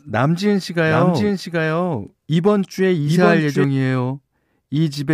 남지은 씨가요. 이번 주에 이사할 예정이에요. 이 집에